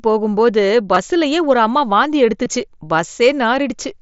போகும்போது பஸ்ஸுலயே ஒரு அம்மா வாந்தி எடுத்துச்சு பஸ்ஸே நாறிடுச்சு.